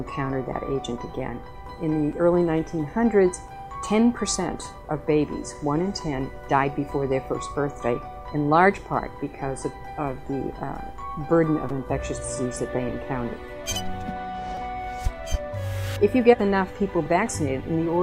encounter that agent again. In the early 1900s, 10% of babies, 1 in 10, died before their first birthday, in large part because of, of the uh, burden of infectious disease that they encountered. If you get enough people vaccinated in the